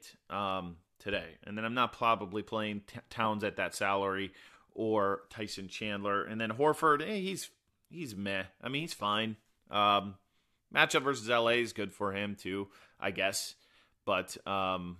it um, today. And then I'm not probably playing t- Towns at that salary or Tyson Chandler. And then Horford, eh, he's he's meh. I mean, he's fine. Um, matchup versus LA is good for him too, I guess. But um,